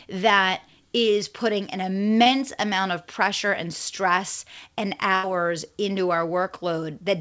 that is putting an immense amount of pressure and stress and hours into our workload that